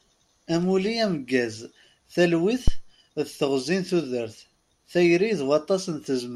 Amulli ameggaz, talwit d teɣzi n tudert, tayri d waṭas n tezmert.